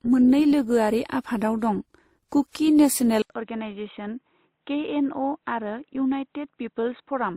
मोननै लोगोआरि आफादाव दं, Kuki national organization, K N O आरो इउनाइटेड पिपोल्स फ'राम।